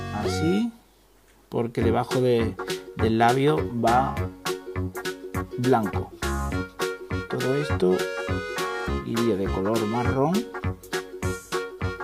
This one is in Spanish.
así, porque debajo del labio va blanco. Todo esto iría de color marrón